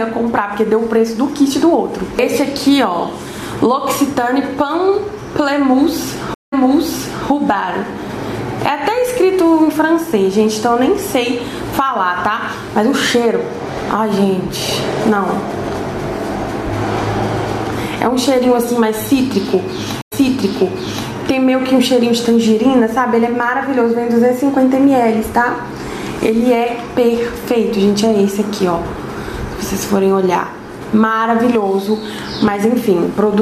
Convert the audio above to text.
a comprar, porque deu o preço do kit do outro. Esse aqui, ó, L'Occitane Pamplemousse Rubard. É até escrito em francês, gente, então eu nem sei falar, tá? Mas o cheiro Ai, gente, não. É um cheirinho assim mais cítrico. Tem meio que um cheirinho de tangerina, sabe? Ele é maravilhoso, vem 250ml, tá? Ele é perfeito, gente, é esse aqui, ó. Se vocês forem olhar. Maravilhoso, mas enfim, produto